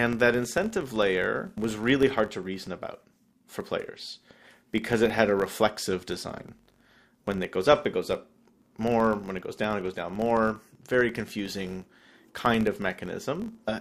And that incentive layer was really hard to reason about for players because it had a reflexive design. When it goes up, it goes up more. When it goes down, it goes down more. Very confusing kind of mechanism. Uh,